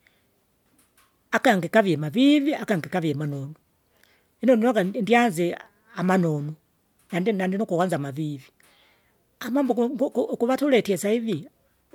akangi gavie mavivi agangi gavie manonu, ino ninoga ndyanzi amanonu, nandi- nandinokwa kwanza amavivi, Amambo gonguku ukuvatuletie saivi,